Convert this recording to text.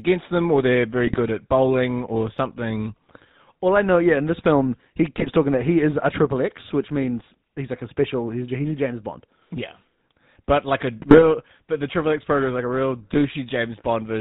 against them, or they're very good at bowling or something. All I know, yeah, in this film, he keeps talking that he is a triple X, which means he's like a special. He's he's a James Bond. Yeah, but like a real, but the Triple X program is like a real douchey James Bond